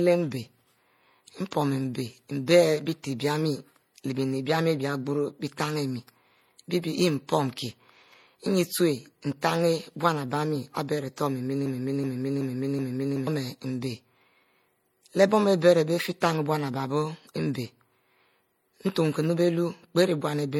leh mbe mpon mbe, mbe bie bieteh ibienn leh bie nieh bienn ari bie |goro bie temie mbe yeh mpon kie ninn ute nte buiun ari mie mele mbe leh boun ari bie bifie tenn boun ari bie mbe ntun kie ninu bie lure pieri boun ari